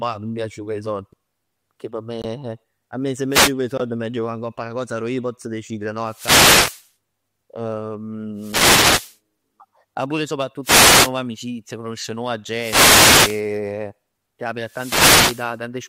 non m' piac 'a jucà 'a sord. Pecchè p' me, a me se m'aggia jucà 'e sord m'aggia jucà ngopp 'a 'na cosa addò ij pozz decidere, no a caso. Ma pure soprattutto fare nuove amicizie, conoscere nuova gente pecchè ti apri a tanta mentalità, tante